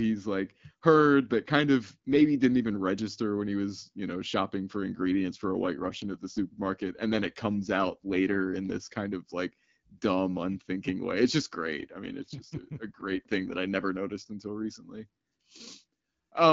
he's like heard that kind of maybe didn't even register when he was, you know, shopping for ingredients for a white Russian at the supermarket. And then it comes out later in this kind of like dumb, unthinking way. It's just great. I mean, it's just a, a great thing that I never noticed until recently.